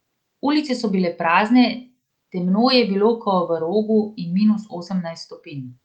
Ulice so bile prazne, temno je bilo ko v rogu in minus osemnajst stopinj.